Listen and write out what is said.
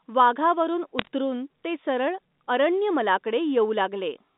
वाघावरुन उतरुन ते सरळ अरण्यमलाकडे येउ लागले.